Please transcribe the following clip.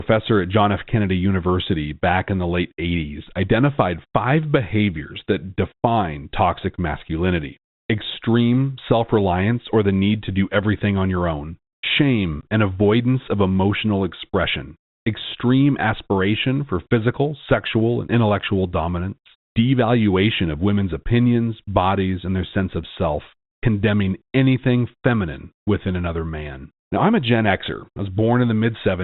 professor at John F. Kennedy University back in the late 80s, identified five behaviors that define toxic masculinity extreme self reliance or the need to do everything on your own, shame and avoidance of emotional expression, extreme aspiration for physical, sexual, and intellectual dominance, devaluation of women's opinions, bodies, and their sense of self, condemning anything feminine within another man. Now, I'm a Gen Xer. I was born in the mid